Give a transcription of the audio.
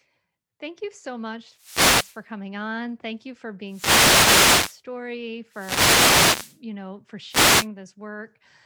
Thank you so much. Thanks for coming on. Thank you for being so open about your story, for you know, for sharing this work